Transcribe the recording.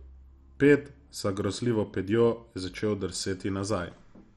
ped za grozljivo pedjo je začel drseti nazaj.